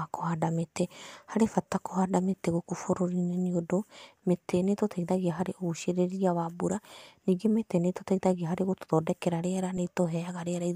kũhanda mĩtĩ. Harĩ bata kũhanda mĩtĩ gũkũ bũrũri-inĩ, nĩ ũndũ mĩtĩ nĩ ĩtũteithagia harĩ ũgucĩrĩria wa mbura. Ningĩ mĩtĩ nĩ ĩtũteithagia harĩ gũtũthondekera rĩera, nĩ tondũ nĩ ĩtũhega rĩera